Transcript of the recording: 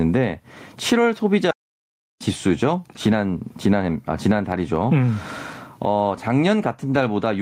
있는데 7월 소비자 지수죠. 지난 지난 아 지난 달이죠. 음. 어 작년 같은 달보다